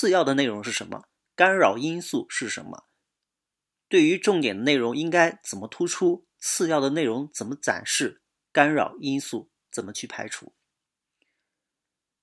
要的内容是什么？干扰因素是什么？对于重点的内容应该怎么突出？次要的内容怎么展示？干扰因素怎么去排除？